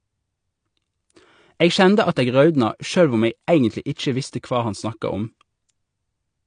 Eg kjende at eg raudna sjølv om eg eigentlig ikkje visste kva han snakka om.